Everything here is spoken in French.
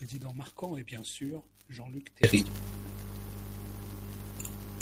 Théry.